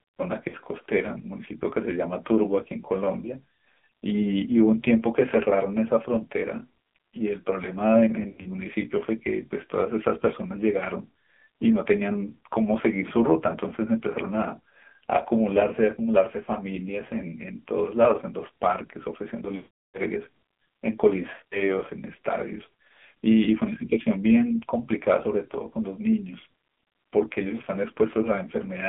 zona que es costera, un municipio que se llama Turbo aquí en Colombia, y, y hubo un tiempo que cerraron esa frontera y el problema en, en el municipio fue que pues todas esas personas llegaron y no tenían cómo seguir su ruta, entonces empezaron a, a acumularse, a acumularse familias en, en todos lados, en los parques, ofreciéndoles albergues, en coliseos, en estadios, y y fue una situación bien complicada, sobre todo con los niños porque ellos están expuestos a